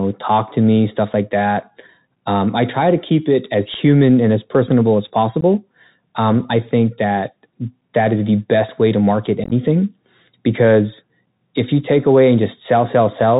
talk to me, stuff like that. Um, I try to keep it as human and as personable as possible. Um, I think that that is the best way to market anything because if you take away and just sell, sell, sell,